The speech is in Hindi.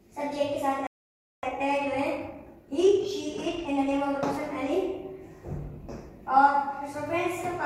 के साथ लगता है जो है